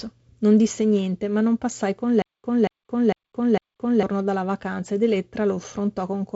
Non disse niente, ma non passai con lei tornò dalla vacanza ed Elettra lo affrontò con